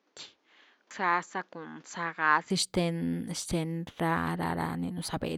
gaza cun záh ga zy xten-xten ra, raza bel